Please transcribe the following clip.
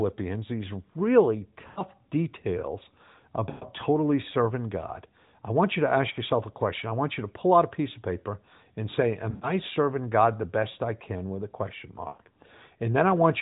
Philippians, these really tough details about totally serving God. I want you to ask yourself a question. I want you to pull out a piece of paper and say, Am serving God the best I can with a question mark? And then I want